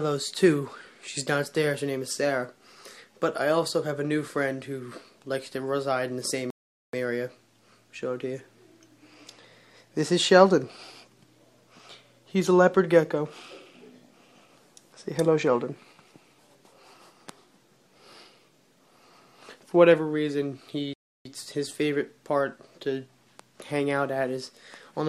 those too. She's downstairs, her name is Sarah. But I also have a new friend who likes to reside in the same area. show it to you. This is Sheldon. He's a leopard gecko. Say hello, Sheldon. For whatever reason, he's his favorite part to hang out at is on the